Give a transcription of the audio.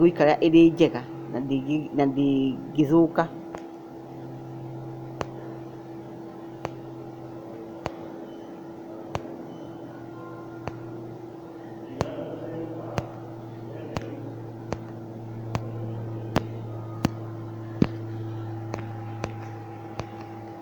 ĩgũikara ĩrĩ njega na ndĩngĩthũka. Pause